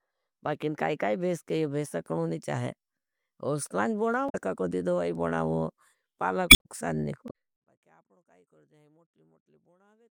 स्वागत काई-काई-काई भेशकेन नी चाहे, उसनां बनावो मुझढाडका कोडिद पाला कोड़ी दवाई बनावो। पाला नुक्सान नहीं बारिखे आपनों काई कर जाएं, मोटली मोटली बनावें